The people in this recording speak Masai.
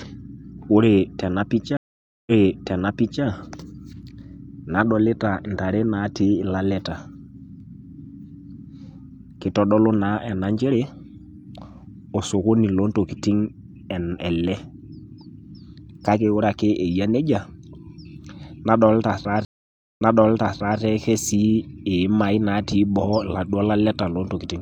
Ore tenapisha nadolita intare naatii ilaleta kitodolu naa ena nchere osokoni loontokiting ele Kake ore eyia nija nadolita sii ihemai lotii iladuo laleta loontokiting'